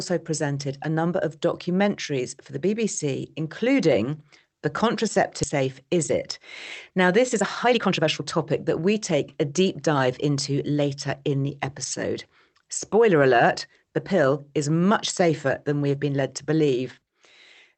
presented a number of documentaries for the BBC, including The Contraceptive Safe Is It? Now, this is a highly controversial topic that we take a deep dive into later in the episode. Spoiler alert the pill is much safer than we have been led to believe.